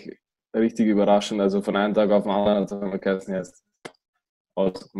richtig überraschend. Also von einem Tag auf den anderen hat es auf einmal geheißen, erst aus